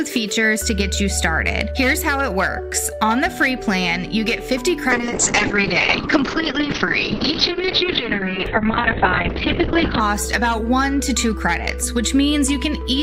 with features to get you started. Here's how it works. On the free plan, you get 50 credits every day, completely free. Each image you generate or modify typically costs about 1 to 2 credits, which means you can